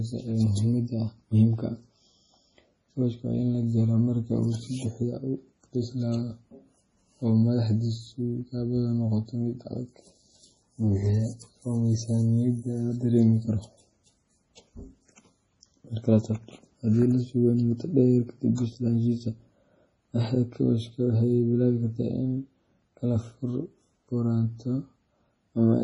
ee muhiimka ah. Kaabashka waa in la jaraa marka uu si buuxda u bislaado oo madaxdiisu kubbaddu noqoto mid adag, buuxda, oo miisaankeeda la dareemi karo marka la taabto. Haddii la sugo in muddo dheer kadib bislaanshihiisa, madaxda kaabashka waxay bilaabi kartaa inay kala furfuranto ama